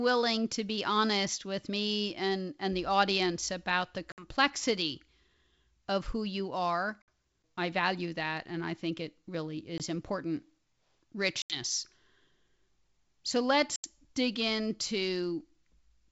willing to be honest with me and, and the audience about the complexity of who you are I value that and I think it really is important richness. So let's dig into